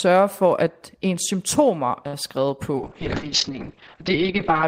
sørger for, at ens symptomer er skrevet på henvisningen. Ja. Det er ikke bare,